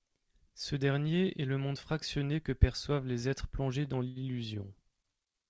Ce dernier est le monde fractionné que perçoivent les êtres plongés dans l'illusion.